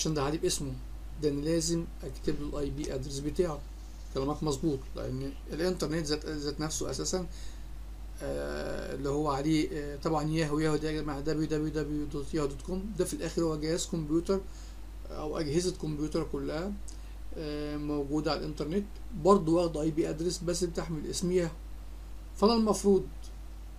انده عليه باسمه ده انا لازم اكتب له الاي بي ادرس بتاعه كلامك مظبوط لان الانترنت ذات ذات نفسه اساسا آه، اللي هو عليه آه، طبعا ياهو ياهو ده يا جماعه www.yahoo.com ده في الاخر هو جهاز كمبيوتر او اجهزه كمبيوتر كلها آه، موجوده على الانترنت برضه واخده اي بي ادرس بس بتحمل اسم ياهو فانا المفروض